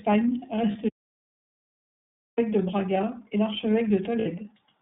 Espagnes reste de Braga et l'archevêque de Tolède.